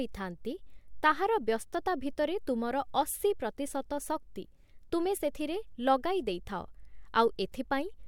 ଥାଆନ୍ତି, ତାହାର ବ୍ୟସ୍ତତା ଭିତରେ ତୁମର ଅଶୀ ପ୍ରତିଶତ ଶକ୍ତି, ତୁମେ ସେଥିରେ ଲଗାଇ ଦେଇଥାଅ, ଆଉ ଏଥିାଇଁ